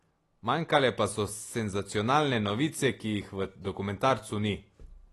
Manjkale pa so senzacionalne novice, ki jih v dokumentarcu ni.